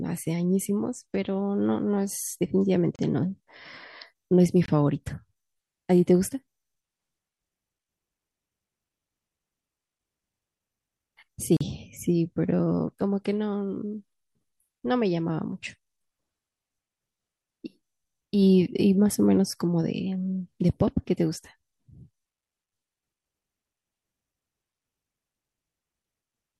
hace añísimos, pero no, no es, definitivamente no, no es mi favorito. ¿A ti te gusta? Sí, sí, pero como que no, no me llamaba mucho. Y, y- y más o menos como de, mm, de pop, ¿qué te gusta?